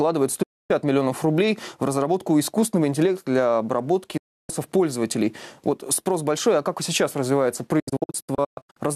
вкладывает 150 миллионов рублей в разработку искусственного интеллекта для обработки запросов пользователей. Вот спрос большой, а как сейчас развивается производство,